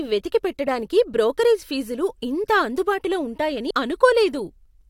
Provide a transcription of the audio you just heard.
వెతికి పెట్టడానికి బ్రోకరేజ్ ఫీజులు ఇంత అందుబాటులో ఉంటాయని అనుకోలేదు!